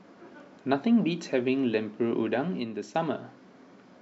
nothing beats having Lemper Udang in the summer